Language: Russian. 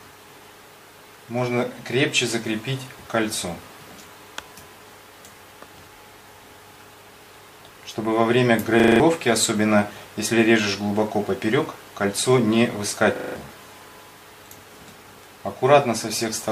можно крепче закрепить кольцо. Чтобы во время гравировки, особенно если режешь глубоко поперек, кольцо не выскакивало. Аккуратно со всех